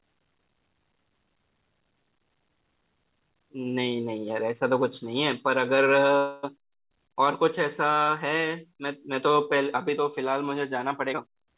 नहीं नहीं यार ऐसा तो कुछ नहीं है पर अगर अ, और कुछ ऐसा है मैं मैं तो पहले अभी तो फिलहाल मुझे जाना पड़ेगा